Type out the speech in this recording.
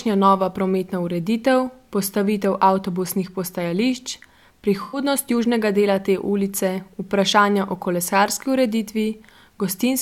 nova prometna ureditev, postavitev avtobusnih postajališč, prihodnost južnega dela te ulice, vprašanja o kolesarski ureditvi, gostinskih